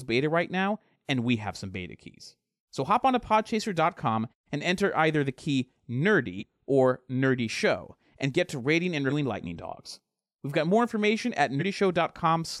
beta right now, and we have some beta keys. So hop on to podchaser.com and enter either the key nerdy or nerdy show and get to rating and reviewing Lightning Dogs. We've got more information at nerdyshow.com